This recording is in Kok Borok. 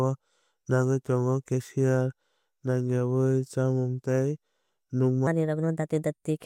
nangwui tongo cashier nangyawi chamung tei nungmungrokno dakti dakti